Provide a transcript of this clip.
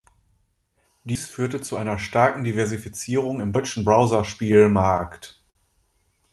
Dies führte zu einer starken Diversifizierung im deutschen Browserspiel-Markt.